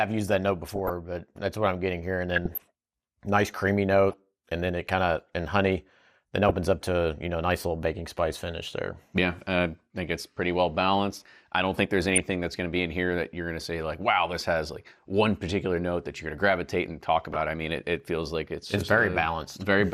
I've used that note before, but that's what I'm getting here. And then nice creamy note, and then it kind of and honey and opens up to you know a nice little baking spice finish there. Yeah, uh, I think it's pretty well balanced. I don't think there's anything that's going to be in here that you're going to say like, wow, this has like one particular note that you're going to gravitate and talk about. I mean, it, it feels like it's it's very a, balanced, very